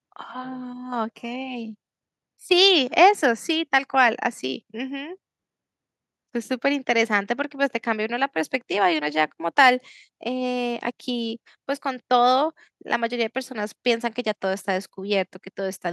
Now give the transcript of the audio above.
Ah, ok. Sí, eso, sí, tal cual, así. ujú. Es súper interesante porque pues te cambia uno la perspectiva y uno ya como tal, eh, aquí pues con todo, la mayoría de personas piensan que ya todo está descubierto, que todo está